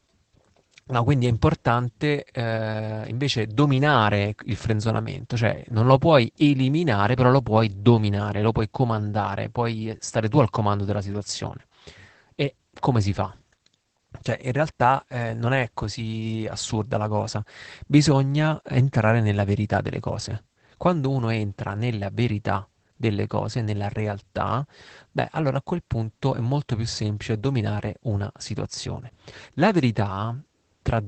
No, quindi è importante eh, invece dominare il frenzonamento, cioè non lo puoi eliminare, però lo puoi dominare, lo puoi comandare, puoi stare tu al comando della situazione. E come si fa? Cioè, in realtà eh, non è così assurda la cosa, bisogna entrare nella verità delle cose. Quando uno entra nella verità delle cose, nella realtà, beh, allora a quel punto è molto più semplice dominare una situazione. La verità tra